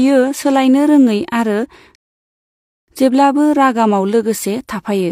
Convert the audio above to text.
बियो सोलायनो रोङै आरो जेब्लाबो रागामाव लोगोसे थाफायो।